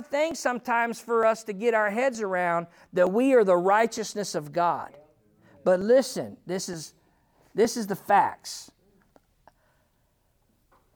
thing sometimes for us to get our heads around that we are the righteousness of God. But listen, this is this is the facts.